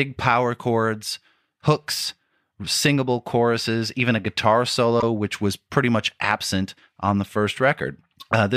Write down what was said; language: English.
Big power chords, hooks, singable choruses, even a guitar solo, which was pretty much absent on the first record. Uh, this